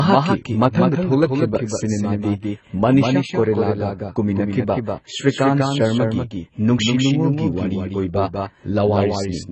ꯃꯍꯥꯛꯀꯤ ꯃꯊꯪꯗ ꯊꯣꯛꯂꯛꯈꯤꯕ ꯁꯤꯅꯦꯃꯥꯗꯤ ꯃꯅꯤꯁꯥ ꯀꯣꯏꯔꯥꯂꯥꯒ ꯀꯨꯝꯃꯤꯟꯅꯈꯤꯕ ꯁ꯭ꯔꯤꯀꯥꯟ ꯁꯔꯃꯒꯤ ꯅꯨꯡꯁꯤ ꯅꯨꯡꯉꯣꯜꯒꯤ ꯋꯥꯔꯤ ꯑꯣꯏꯕ ꯂꯥꯋꯥꯔꯤꯁꯅꯤ꯫